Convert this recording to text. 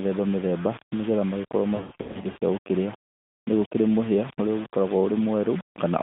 mĩthemba mĩthemba nĩ getha makĩone indo cia gũkĩrĩa. Ni gũkĩrĩ mũhĩa ũrĩa ũgĩkoragwo ũrĩ mweru, kana